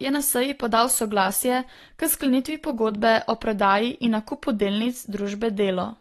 je na seji podal soglasje k sklenitvi Pogodbe o prodaji in nakupu delnic družbe Delo.